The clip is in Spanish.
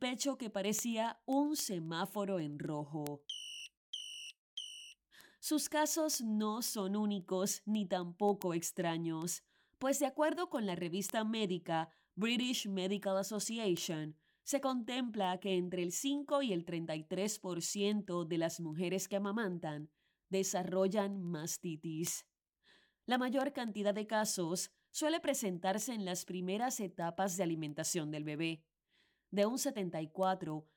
pecho que parecía un semáforo en rojo. Sus casos no son únicos ni tampoco extraños, pues de acuerdo con la revista médica, British Medical Association, se contempla que entre el 5 y el 33% de las mujeres que amamantan desarrollan mastitis. La mayor cantidad de casos suele presentarse en las primeras etapas de alimentación del bebé. De un 74